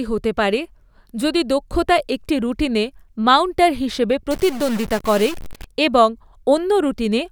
হতে পারে যদি দক্ষতা একটি রুটিনে মাউন্টার হিসাবে প্রতিদ্বন্দ্বিতা করে এবং অন্য রুটিনে